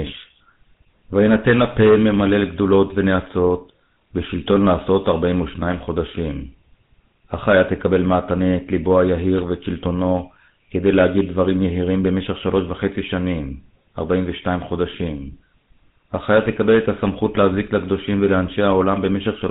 חמש וינתן הפה ממלא לגדולות ונאצות, ושלטון לעשות ארבעים ושניים חודשים. החיה תקבל מהתנה את ליבו היהיר ואת שלטונו, כדי להגיד דברים יהירים במשך שלוש וחצי שנים, 42 חודשים. החיה תקבל את הסמכות להזיק לקדושים ולאנשי העולם במשך שלוש